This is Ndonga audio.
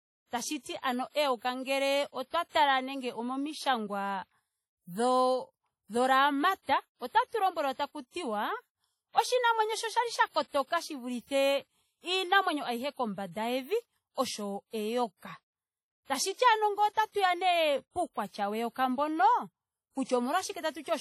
Tashiti ano eyoka ngele otwa tala nenge omomishangwa dho- dhoraamata otatu lombwelwa taku tiwa oshinamwenyo shi kwali sha kotoka shi vulithe iinamwenyo ayihe kombanda yevi osho eyoka. Tashiti ano ngele otatu ya nee kuukwatya weyoka mboka kutya omolwashike tatuti osho